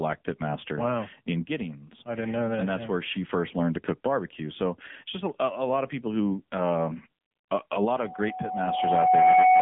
black pit master wow. in Giddings. I didn't know that. And that's yeah. where she first learned to cook barbecue. So it's just a, a lot of people who um, a, a, lot of great pit masters out there who get